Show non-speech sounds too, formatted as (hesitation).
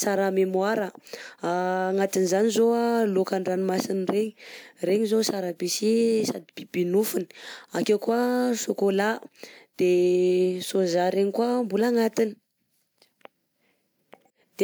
magnatsara memoira: (hesitation) agnatin'ny zany zao laoka an-dranomasina regny regny zao sara by sy sady bibi nofony, akeo koà saokaola, de soja regny koà mbola agnatiny, (noise) de